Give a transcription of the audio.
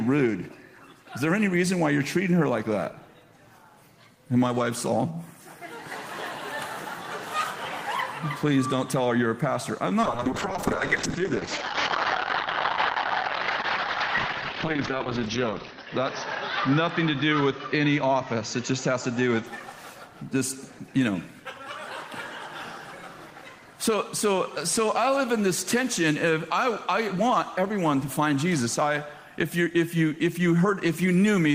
rude. Is there any reason why you're treating her like that? And my wife saw. Please don't tell her you're a pastor. I'm not, I'm a prophet. I get to do this. Please, that was a joke. That's nothing to do with any office, it just has to do with just, you know so, so, so I live in this tension of I, I want everyone to find Jesus. I, if you, if you, if you heard, if you knew me,